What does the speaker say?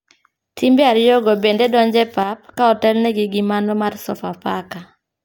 Timbe ariyo go bende donjo e pap , ka otel ne gi gimano mar sofa faka .